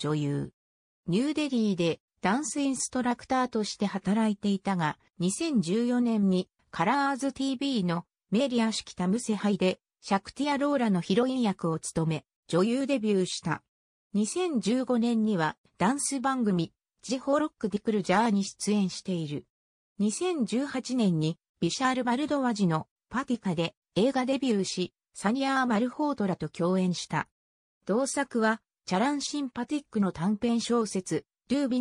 女優。ニューデリーでダンスインストラクターとして働いていたが、2014年にカラーズ TV のメリア式タムセハイでシャクティアローラのヒロイン役を務め、女優デビューした。2015年にはダンス番組、ジホロックディクルジャーに出演している。2018年にビシャール・バルドワジのパティカで映画デビューし、サニアー・マルホートラと共演した。同作は、チャランシンパティックの短編小説、ルービ